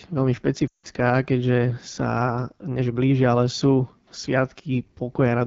veľmi špecifická, keďže sa než blížia, ale sú sviatky pokoja,